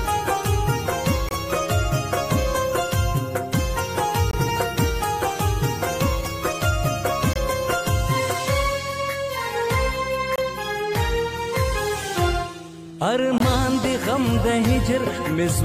ارمان دی غم د هجر